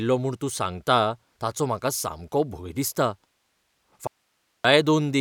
आयिल्लो म्हूण तूं सांगता ताचो म्हाका सामको भंय दिसता. पुराय दोन